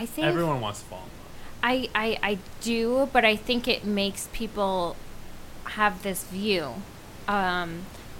think everyone wants to fall in love. I, I, I do, but I think it makes people have this view um,